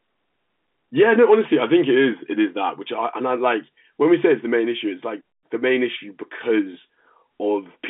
Yeah, no, honestly, I think it is. It is that, which I and I like when we say it's the main issue, it's like the main issue because of